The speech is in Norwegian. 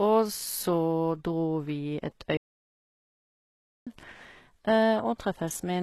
Og så dro vi et øy å treffes med